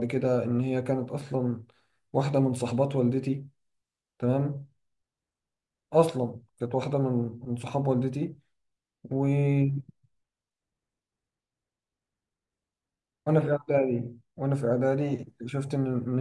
كده إن هي كانت أصلا واحدة من صحبات والدتي تمام أصلا كانت واحدة من من صحاب والدتي وانا في اعدادي وانا في اعدادي شفت ان إن